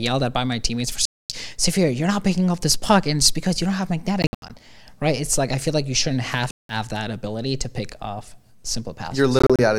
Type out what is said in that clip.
yelled at by my teammates for Safir, you're not picking up this puck, and it's because you don't have magneting on, right? It's like, I feel like you shouldn't have have that ability to pick off simple passes. You're literally at a